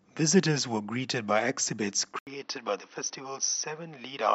visitors were greeted by exhibits created by the festival's seven lead